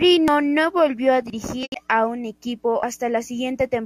no volvió a dirigir a un equipo hasta la siguiente